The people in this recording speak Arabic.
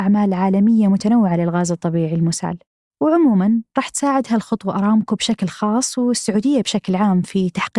أعمال عالمية متنوعة للغاز الطبيعي المسال وعموما راح تساعد هالخطوة أرامكو بشكل خاص والسعودية بشكل عام في تحقيق